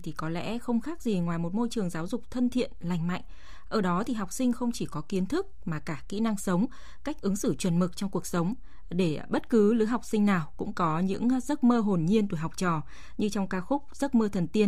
thì có lẽ không khác gì ngoài một môi trường giáo dục thân thiện, lành mạnh. Ở đó thì học sinh không chỉ có kiến thức mà cả kỹ năng sống, cách ứng xử chuẩn mực trong cuộc sống để bất cứ lứa học sinh nào cũng có những giấc mơ hồn nhiên tuổi học trò như trong ca khúc Giấc mơ thần tiên